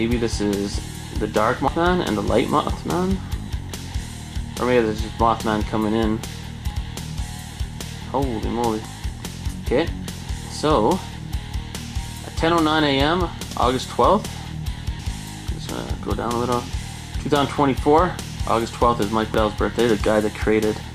Maybe this is the Dark Mothman and the Light Mothman? Or maybe there's just Mothman coming in. Holy moly. Okay, so at 10.09 a.m., August 12th, just gonna go down a little. 2024, August 12th is Mike Waddell's birthday, the guy that created